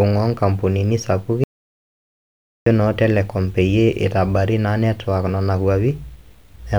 aibung'a o nkampunini sapukin noo Teleom peyie itabari naa network nona kuapi